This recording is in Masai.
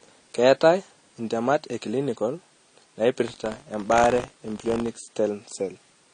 keetai intemat e clinical naipirta emaare embryonic stem cell.